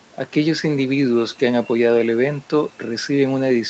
Aquellos individuos que han apoyado el evento reciben una